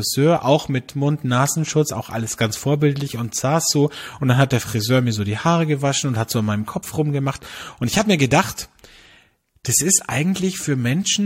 Friseur, auch mit Mund-Nasenschutz, auch alles ganz vorbildlich und saß so und dann hat der Friseur mir so die Haare gewaschen und hat so an meinem Kopf rumgemacht und ich habe mir gedacht, das ist eigentlich für Menschen,